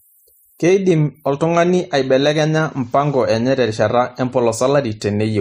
Keidim oltungani aibelekenya mpango enye terishata empolos olari teneyieu.